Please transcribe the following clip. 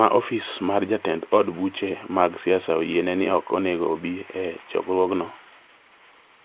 ma ofis mar Jatend od buche mag siasa oyiene ni ok onego obi e chokruogno